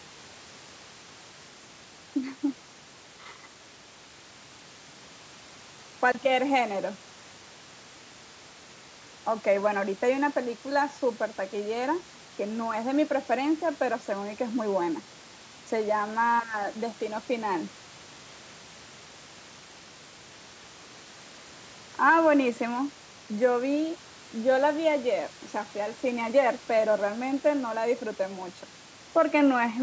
Cualquier género. Ok, bueno, ahorita hay una película súper taquillera que no es de mi preferencia, pero según y que es muy buena. Se llama Destino Final. Ah, buenísimo. Yo vi, yo la vi ayer, o sea, fui al cine ayer, pero realmente no la disfruté mucho, porque no es